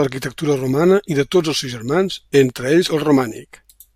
l'arquitectura romana i de tots els seus germans, entre ells el romànic.